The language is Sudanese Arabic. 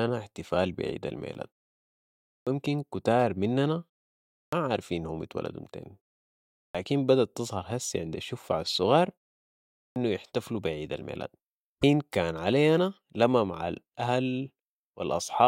احتفال بي عيد الميلاد و امكن كتارمننا ما عارفين هم اتولدو متين لكن بدت تظهر هسي عند الشفع الصغار انو يحتفلو بي عيد الميلاد ان كان علي انا لمة مع الاهل و الاصحاب